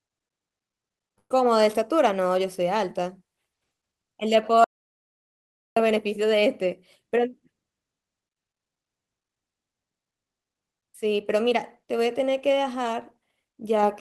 como de estatura, no, yo soy alta. El deporte, los beneficios de este. Pero sí, pero mira, te voy a tener que dejar, ya